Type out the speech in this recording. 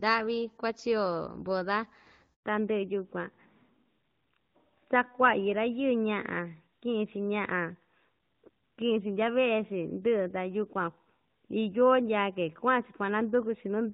ndaꞌvi kua chiyo boda tandɨꞌɨ yukuan sakuaꞌyɨ rayɨɨ naꞌa kiꞌin‑chi ñaꞌa kiꞌin ndya veꞌe‑chi ndɨꞌɨ ta yukuan iyoo nyaa‑ke kuaꞌan‑chi kuananduku‑chi nuu